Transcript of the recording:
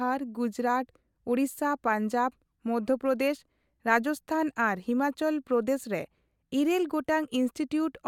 ᱜᱩᱡᱨᱟᱴ, ᱩᱲᱤᱥᱟ, ᱯᱟᱧᱡᱟᱵ, ᱢᱚᱫᱷᱚᱯᱨᱚᱫᱮᱥ, ᱨᱟᱡᱛᱷᱟᱱ ᱟᱨ ᱦᱤᱢᱟᱪᱚᱞ ᱯᱨᱚᱫᱮᱥᱨᱮ ᱤᱨᱟᱹᱞ ᱜᱚᱴᱟᱝ ᱤᱱᱥᱴᱤᱴᱤᱣᱴ